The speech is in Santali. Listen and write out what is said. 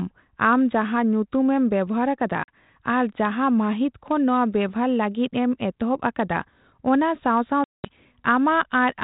ᱟᱢ ᱡᱟᱦᱟᱸ ᱧᱩᱛᱩᱢ ᱮᱢ ᱵᱮᱵᱷᱟᱨ ᱟᱠᱟᱫᱟ ᱟᱨ ᱡᱟᱦᱟᱸ ᱢᱟᱦᱤᱛ ᱠᱷᱚᱱ ᱱᱚᱣᱟ ᱵᱮᱵᱷᱟᱨ ᱞᱟᱹᱜᱤᱫ ᱮᱢ ᱮᱛᱚᱦᱚᱵ ᱟᱠᱟᱫᱟ ᱚᱱᱟ ᱥᱟᱣ ᱥᱟᱣᱛᱮ ᱟᱢᱟᱜ ᱟᱨ